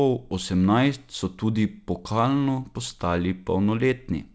osemnajst, so tudi pokalno postali polnoletni.